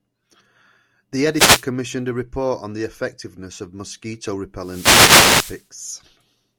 The Editor commissioned a report on the effectiveness of mosquito repellent in the tropics.